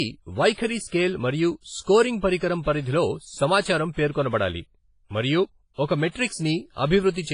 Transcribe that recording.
వైఖరి స్కేల్ మరియు స్కోరింగ్ పరికరం పరిధిలో సమాచారం పేర్కొనబడాలి మరియు ఒక మెట్రిక్స్ ని అభివృద్ధి